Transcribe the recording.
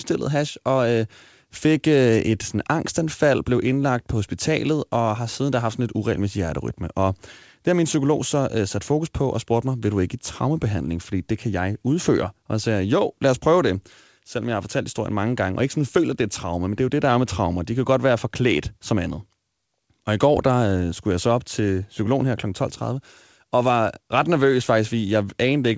fremstillet hash. Og fik et sådan, angstanfald, blev indlagt på hospitalet og har siden da haft sådan et uregelmæssigt hjerterytme. Og det har min psykolog så øh, sat fokus på og spurgte mig, vil du ikke i traumebehandling, fordi det kan jeg udføre? Og jeg sagde, jo, lad os prøve det selvom jeg har fortalt historien mange gange, og ikke sådan føler, det er et traume, men det er jo det, der er med traumer. De kan godt være forklædt som andet. Og i går, der øh, skulle jeg så op til psykologen her kl. 12.30, og var ret nervøs faktisk, fordi jeg anede ikke,